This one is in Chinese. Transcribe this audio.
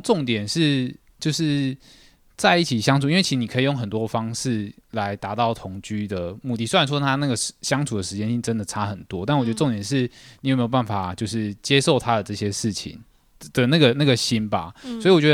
重点是就是在一起相处，因为其实你可以用很多方式来达到同居的目的。虽然说他那个相处的时间性真的差很多，但我觉得重点是你有没有办法就是接受他的这些事情的那个那个心吧。嗯，所以我觉